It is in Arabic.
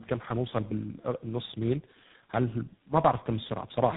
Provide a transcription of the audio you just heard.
كم حنوصل بالنص ميل هل ما بعرف كم السرعه بصراحه